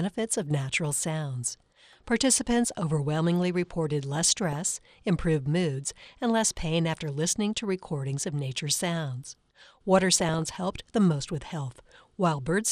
benefits of natural sounds. Participants overwhelmingly reported less stress, improved moods, and less pain after listening to recordings of nature sounds. Water sounds helped the most with health, while bird